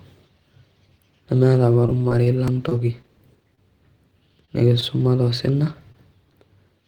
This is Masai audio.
nemeeta opa ormarei lang toki. Nekisuma tosina,